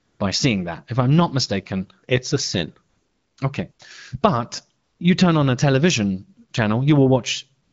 by seeing that. If I'm not mistaken, it's a sin. Okay. But you turn on a television channel, you will watch